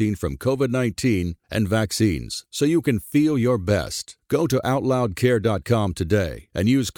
from COVID 19 and vaccines so you can feel your best. Go to OutLoudCare.com today and use